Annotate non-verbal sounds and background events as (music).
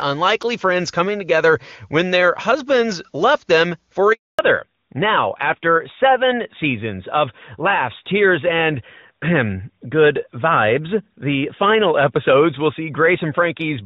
unlikely friends coming together when their husbands left them for other. Now, after seven seasons of laughs, tears, and (clears throat) good vibes, the final episodes will see Grace and Frankie's